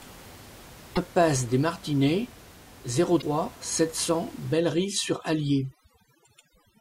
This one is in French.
Impasse des Martinets, zéro trois, sept cents Bellerive-sur-Allier